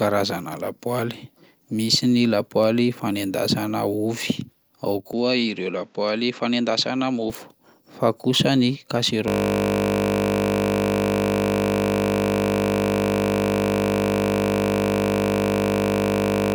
karazana lapoaly: misy ny lapoaly fanendasana ovy, ao koa ireo lapoaly fanendasana mofo; fa kosa ny kaseraola rehetra.